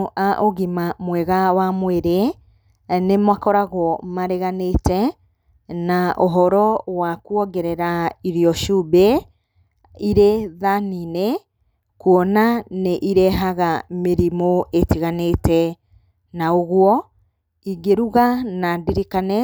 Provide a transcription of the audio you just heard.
a ũgima mwega wa mwĩrĩ, nĩ makoragwo mareganĩte na ũhoro wa kuongerera irio cumbĩ irĩ thani-inĩ, kuona nĩ irehaga mĩrimũ ĩtiganĩte. Na ũguo, ingĩruga na ndirikane